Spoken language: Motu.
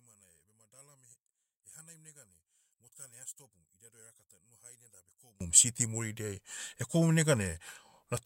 na eh, bema dalam ehe- ehanaim neganai, motuka na eha stopum, idia doh rakatan- unu haine da bekomum siti muridiai. Ekomu neganai, na